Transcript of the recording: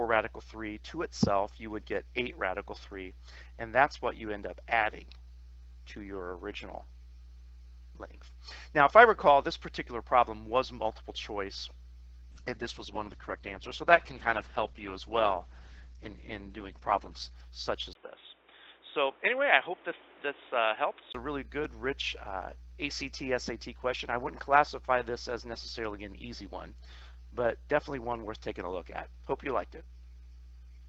radical 3 to itself, you would get 8 radical 3, and that's what you end up adding to your original length. Now, if I recall, this particular problem was multiple choice, and this was one of the correct answers, so that can kind of help you as well in, in doing problems such as this. So anyway, I hope that this uh, helps. It's a really good, rich uh, ACT, SAT question. I wouldn't classify this as necessarily an easy one, but definitely one worth taking a look at. Hope you liked it.